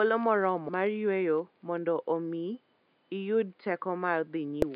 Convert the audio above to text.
moromo mar yueyo mondo omi iyud teko mar dhi nyime